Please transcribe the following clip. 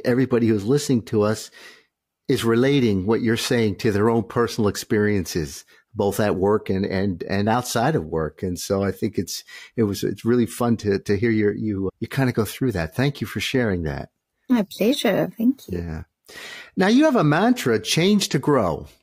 everybody who's listening to us is relating what you're saying to their own personal experiences, both at work and, and, and outside of work. And so I think it's, it was, it's really fun to, to hear your, you, you kind of go through that. Thank you for sharing that. My pleasure. Thank you. Yeah. Now you have a mantra, change to grow.